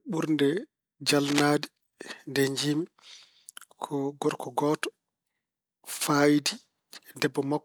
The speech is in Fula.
ɓurde jalnaade nde njiymi ko gorko gooto fayidi debbo makko